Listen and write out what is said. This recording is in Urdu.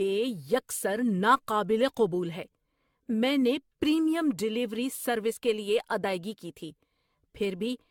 یہ یکسر ناقابل قبول ہے! میں نے پریمیم ڈیلیوری سروس کے لیے ادائیگی کی تھی، پھر بھی